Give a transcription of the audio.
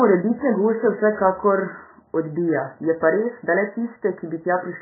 morebitne goste vsekakor odbija, je pa res, da le tiste, ki bi tja prišli